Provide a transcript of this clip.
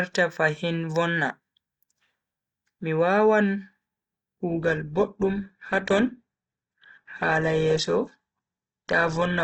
barta fahin vonna. mi wawan kugal boddum ha ton hala yeso ta vonna